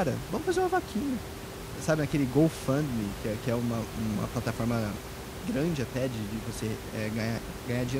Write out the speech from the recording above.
Cara, vamos fazer uma vaquinha. Sabe, aquele GoFundMe, que é, que é uma, uma plataforma grande até de, de você é, ganhar, ganhar dinheiro